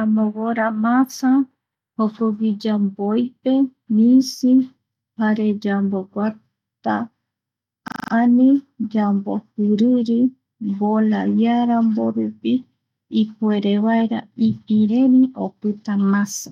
Yamovora masa jokogui yamboipe, misi jare yambo guata, ani yambojiriri bola iaramborupi ipuere vaera ipireri opita masa